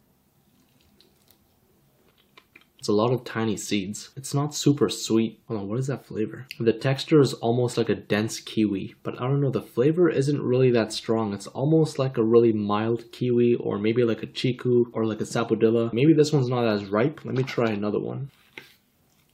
It's a lot of tiny seeds. It's not super sweet. Hold on, what is that flavor? The texture is almost like a dense kiwi, but I don't know, the flavor isn't really that strong. It's almost like a really mild kiwi or maybe like a chiku or like a sapodilla. Maybe this one's not as ripe. Let me try another one.